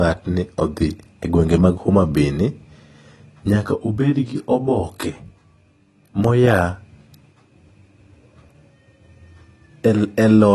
ng'atni odhii egwenge mag homabayni, nyaka obedgi oboke moya eloch